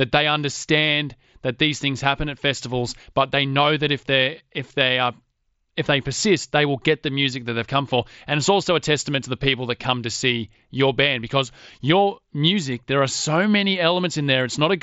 that they understand that these things happen at festivals, but they know that if they if they are if they persist, they will get the music that they've come for. And it's also a testament to the people that come to see your band because your music, there are so many elements in there. It's not a